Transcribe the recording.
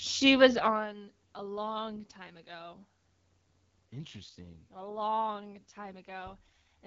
She was on a long time ago. Interesting. A long time ago.